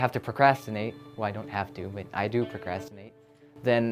have to procrastinate, well I don't have to, but I do procrastinate, then